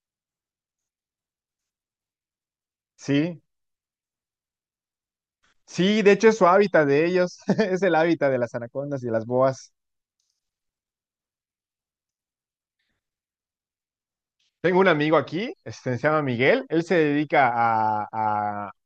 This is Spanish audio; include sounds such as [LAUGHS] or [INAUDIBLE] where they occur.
Sí, sí, de hecho es su hábitat de ellos, [LAUGHS] es el hábitat de las anacondas y de las boas. Tengo un amigo aquí, este, se llama Miguel, él se dedica a, a